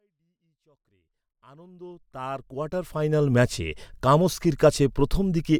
I D E চক্রে, আনন্দ তার quarter final ম্যাচে কামস্কির কাছে প্রথম দিকে